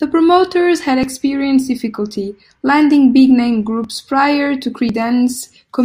The promoters had experienced difficulty landing big-name groups prior to Creedence